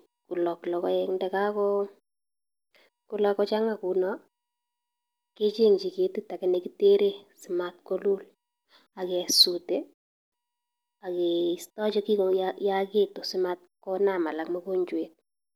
kolok logoek. Ndagego kulok kochang'a kuno, kecheng'chi ketit age nekitere simat kolul age sute ageisto chekigo yagitu simat konam alak mugonjwet.